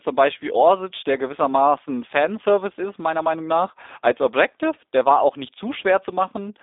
zum Beispiel Orsic, der gewissermaßen Fanservice ist, meiner Meinung nach, als Objective. Der war auch nicht zu schwer zu machen,